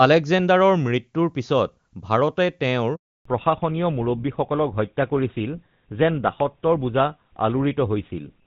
আলেকজেণ্ডাৰৰ মৃত্যুৰ পিছত ভাৰতে তেওঁৰ প্ৰশাসনীয় মুৰব্বীসকলক হত্যা কৰিছিল, যেন দাসত্বৰ বোজা আলোড়িত হৈছিল।